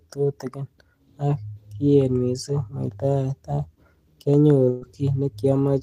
tutikin ak kiet missing muitaet ak kyanyoru ki nekiameche.